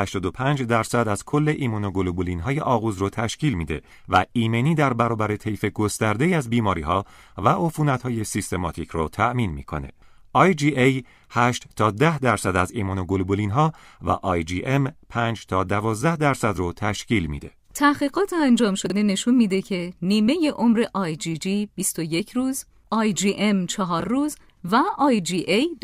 85 درصد از کل ایمونوگلوبولین های آغوز رو تشکیل میده و ایمنی در برابر طیف گسترده از بیماری ها و عفونت های سیستماتیک رو تأمین میکنه. IgA 8 تا 10 درصد از ایمونوگلوبولین ها و IgM 5 تا 12 درصد رو تشکیل میده. تحقیقات انجام شده نشون میده که نیمه عمر IgG 21 روز، IgM 4 روز و IgA